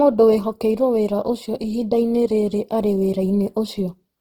mũndũ wĩhokeirũo wĩra ũcio, ihinda-inĩ rĩrĩa arĩ wĩra-inĩ ũcio.